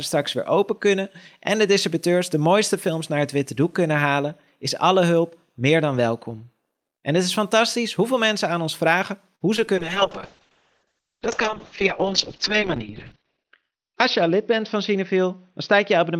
straks weer open kunnen en de distributeurs de mooiste films naar het witte doek kunnen halen, is alle hulp meer dan welkom. En het is fantastisch hoeveel mensen aan ons vragen hoe ze kunnen helpen. Dat kan via ons op twee manieren. Als je al lid bent van Cineville, dan staat je